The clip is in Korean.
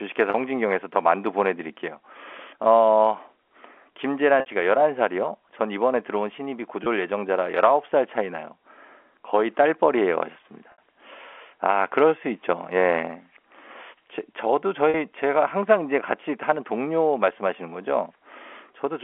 주식회사 홍진경에서 더 만두 보내드릴게요. 어, 김재란 씨가 11살이요? 전 이번에 들어온 신입이 고졸 예정자라 19살 차이 나요. 거의 딸뻘이에요. 하셨습니다. 아, 그럴 수 있죠. 예. 제, 저도 저희, 제가 항상 이제 같이 하는 동료 말씀하시는 거죠. 저도 저